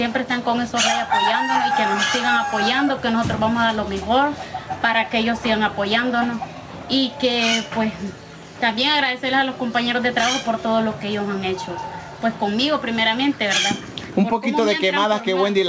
siempre están con esos reyes apoyándonos y que nos sigan apoyando, que nosotros vamos a dar lo mejor para que ellos sigan apoyándonos y que pues también agradecerles a los compañeros de trabajo por todo lo que ellos han hecho pues conmigo primeramente, ¿verdad? Un poquito de quemadas que Wendy